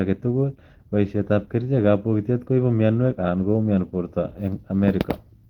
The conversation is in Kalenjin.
agei tugul, poishet ap kerichek ap pokitet ko ipu mionwek anan koumian porto ing America.